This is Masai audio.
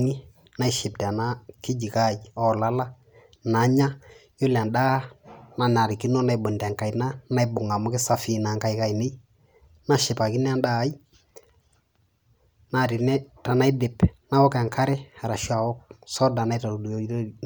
naishiip tena nkijikoo o lala nanyaa. Yielo endaa nanarikino naibung' te nkaina naibung' amu kesafii naa enkaik ainen, naishipakino endaa ai. Naa tanaidiip naaok enkare arashu aaok soda